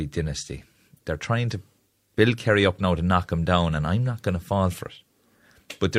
dynasty. They're trying to Bill Kerry up now to knock him down, and I'm not going to fall for it. But there